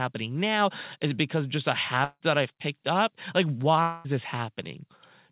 happening now is it because just a habit that i've picked up like why this happening